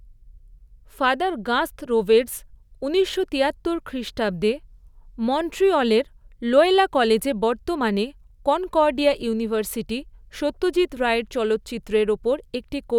father Gaston Roberge ঊনিশশো তিয়াত্তর খ্রিষ্টাব্দে মন্ট্রিয়লের লোয়লা কলেজে বর্তমানে কনকর্ডিয়া ইউনিভার্সিটি সত্যজিৎ রায়ের চলচ্চিত্রের ওপর একটি